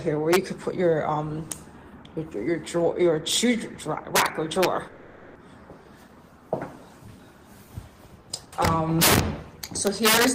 here where you could put your um, your your, drawer, your shoe drawer, rack or drawer. Um, so here is the